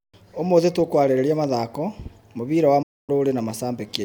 ũmũthĩ tũkĩarĩrĩria mathako, mũbira wa ũrĩ na macambĩki